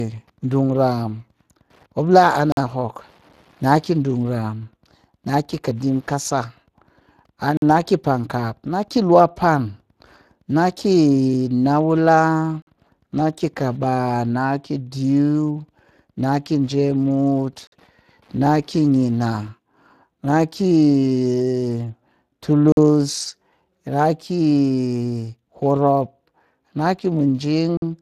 ɗungram, mop laa ann a hok na ki ɗungram, na ki kadim kasa na ki pangkap, na ki luwapan, na ki nawula, na kaban, na ki diu, na ki njemut, na ki nina na kii tulus, na kii horop, na ki minjing